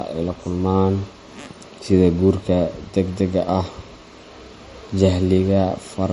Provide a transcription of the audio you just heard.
ay la kulmaan sida guurka degdega ah, jahliga,